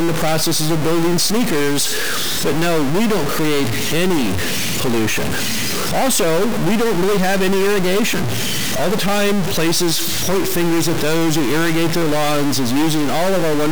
in the processes of building sneakers, but no, we don't create any pollution. Also, we don't really have any irrigation. All the time, places point fingers at those who irrigate their lawns as using all of our